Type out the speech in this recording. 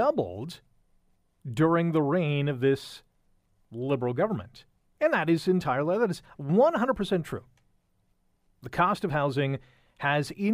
doubled during the reign of this Liberal government. And that is entirely, that is 100% true. The cost of housing has